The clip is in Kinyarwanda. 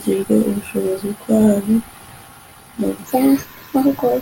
ubushobozi bwabo mu by'amahugurwa